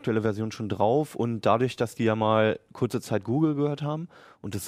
aktuelle Version schon drauf und dadurch, dass die ja mal kurze Zeit Google gehört haben und das